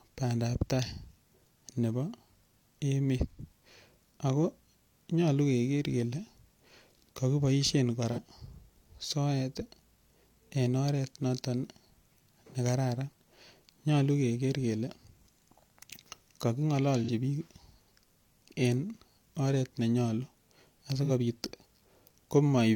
bandaptai nebo emet ako nyolu keker kele kakiboishen kora soet eng oret noton ne kararan nyolu keker kele kakingololchi biik eng oret nenyolu asikobit komaip